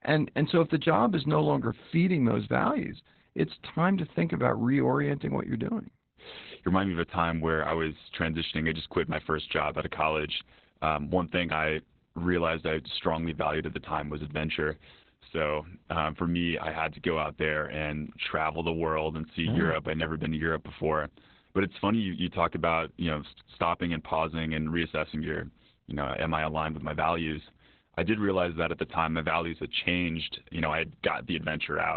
And and so if the job is no longer feeding those values, it's time to think about reorienting what you're doing. You remind me of a time where I was transitioning. I just quit my first job out of college. Um, one thing I realized I strongly valued at the time was adventure. So um, for me, I had to go out there and travel the world and see oh. Europe. I'd never been to Europe before. But it's funny you, you talk about you know stopping and pausing and reassessing your you know am I aligned with my values? I did realize that at the time my values had changed. You know, I had got the adventure out.